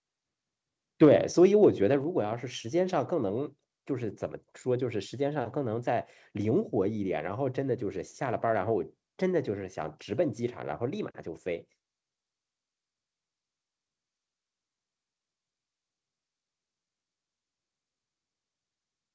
对，所以我觉得如果要是时间上更能，就是怎么说，就是时间上更能再灵活一点，然后真的就是下了班儿，然后我真的就是想直奔机场，然后立马就飞